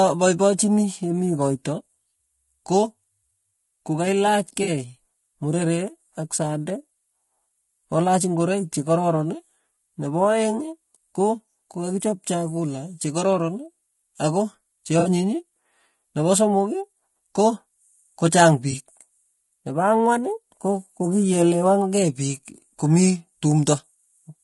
paipachini yemii koito, ko kokailach kei murere ak sande kolany ngoroik chekararan, nepo aeng' ko kokakichap chakula chekororon ako cheanyiny, nepo somok ko kochang pik, nepo ang'wan ko kokielewankei piik komii tumto.